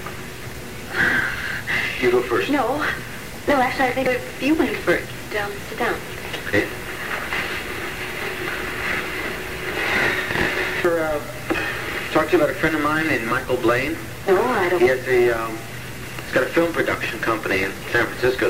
You go first. No. No, actually, I think if you went first. Um, sit down. Okay. Eh. ever uh, talk to you about a friend of mine named Michael Blaine? No, I don't. He has a, um, he's got a film production company in San Francisco.